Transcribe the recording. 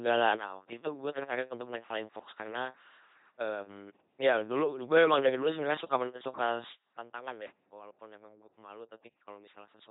segala nah waktu itu gue tertarik untuk naik flying fox karena um, ya dulu gue emang dari dulu sebenarnya suka suka tantangan ya walaupun emang gue pemalu tapi kalau misalnya